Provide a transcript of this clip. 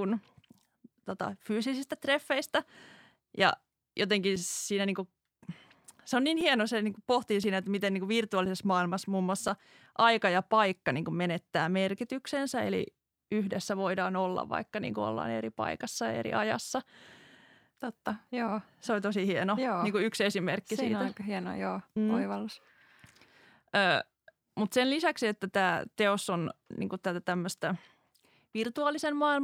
kuin, tota, fyysisistä treffeistä. Ja jotenkin siinä niin kuin, se on niin hieno, se niin kuin pohtii siinä, että miten niin kuin virtuaalisessa maailmassa muun muassa aika ja paikka niin kuin menettää merkityksensä. Eli yhdessä voidaan olla, vaikka niin kuin ollaan eri paikassa ja eri ajassa. Totta, joo. Se oli tosi hieno, joo. Niin kuin yksi esimerkki siinä siitä. Siinä on aika hieno, joo, mm. oivallus. Öö, mutta sen lisäksi, että tämä teos on niin tätä tämmöistä virtuaalisen maailman